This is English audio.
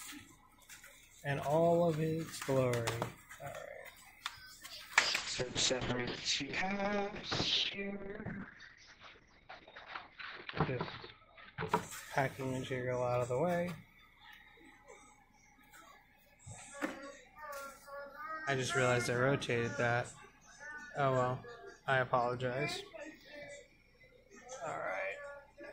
and all of its glory. Alright. So separate the two halves here. Get this packing material out of the way. I just realized I rotated that. Oh well, I apologize. Alright,